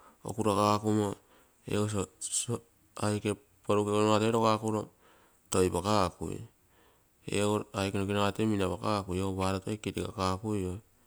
Okurakaakumo, ego aike porukeguinoga toi rogakuro toipakakui eego aike nagai tominapakakui, ego paaro nagai toi keregakakui,